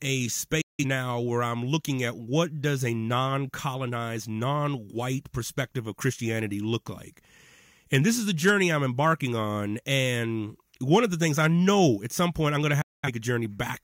a space now where i'm looking at what does a non-colonized non-white perspective of christianity look like and this is the journey i'm embarking on and one of the things i know at some point i'm going to have make a journey back